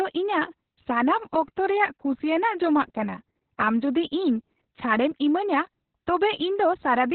ᱤᱧᱟᱜ ᱥᱟᱱᱟᱢ ᱚᱠᱛᱚ ᱨᱮᱭᱟᱜ ᱠᱩᱥᱤᱭᱟᱱᱟᱜ ᱡᱚᱢᱟᱜ ᱠᱟᱱᱟ, ᱟᱢ ᱡᱩᱫᱤ ᱤᱧ ᱪᱷᱟᱹᱲᱮᱢ ᱤᱢᱟᱹᱧᱟ ᱛᱚᱵᱮ ᱤᱧ ᱫᱚ ᱥᱟᱨᱟᱫᱤᱱ